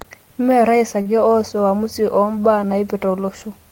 Mme orais ake oas uamusi oo mbaa naipirta olosho